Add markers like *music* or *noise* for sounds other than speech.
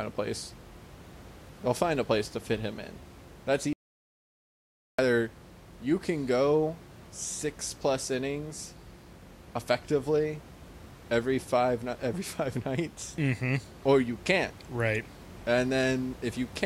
a place. They'll find a place to fit him in. That's either you can go six plus innings effectively every five every *laughs* five nights, mm-hmm. or you can't. Right. And then if you